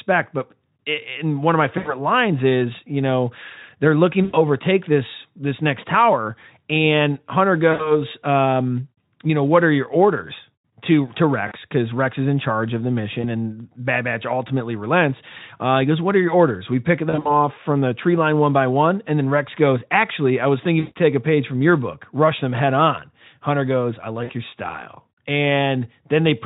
respect, but and one of my favorite lines is, you know, they're looking overtake this this next tower, and Hunter goes, um, you know, what are your orders? to to Rex because Rex is in charge of the mission, and Bad Batch ultimately relents. Uh, he goes, "What are your orders?" We pick them off from the tree line one by one, and then Rex goes, "Actually, I was thinking take a page from your book, rush them head on." Hunter goes, "I like your style." And then they